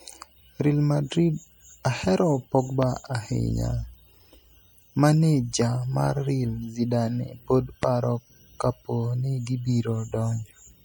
Real Madrid 'ahero pogba ahinya, maneja mar Real zidane pod paro kapo ni gibiro donjo